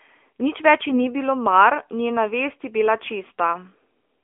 Nič več ji ni bilo mar, njena vest je bila čista.